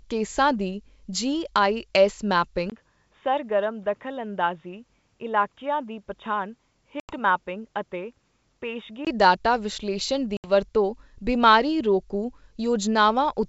ਕੇਸਾਂ ਦੀ GIS mapping, ਸਰਗਰਮ ਦਖ਼ਲ ਅੰਦਾਜ਼ੀ ਇਲਾਕੀਆਂ ਦੀ ਪਛਾਣ, ਹੀਟ ਮੈਪਿੰਗ ਅਤੇ ਪੇਸ਼ਗੀ ਡਾਟਾ ਵਿਸ਼ਲੇਸ਼ਣ ਦੀ ਵਰਤੋਂ ਬਿਮਾਰੀ ਰੋਕੂ ਯੋਜਨਾਵਾਂ